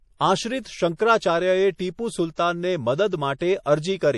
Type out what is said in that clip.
આશ્રિત શંકરાચાર્યએ ટીપુ સુલતાનને મદદ માટે અરજી કરી.